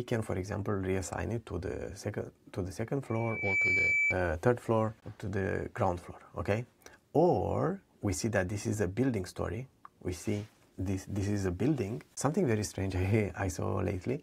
can for example reassign it to the second to the second floor or to the uh, third floor to the ground floor okay or we see that this is a building story we see this this is a building something very strange I, I saw lately